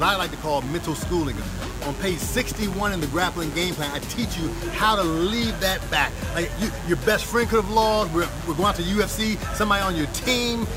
I like to call mental schooling. On page 61 in the grappling game plan, I teach you how to leave that back. Like you, your best friend could have lost, we're, we're going out to UFC, somebody on your team